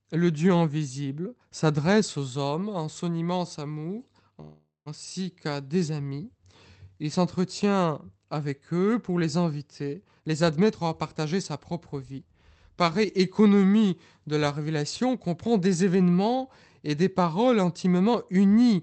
le Dieu invisible s'adresse aux hommes en son immense amour ainsi qu'à des amis. Il s'entretient avec eux pour les inviter, les admettre à partager sa propre vie. Pareille économie de la révélation comprend des événements et des paroles intimement unies